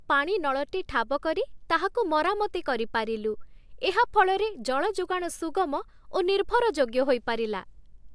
ପାଣି ନଳଟି ଠାବ କରି ତାହାକୁ ମରାମତି କରିପାରିଲୁ, ଏହା ଫଳରେ ଜଳ ଯୋଗାଣ ସୁଗମ ଓ ନିର୍ଭର ଯୋଗ୍ୟ ହୋଇପାରିଲା।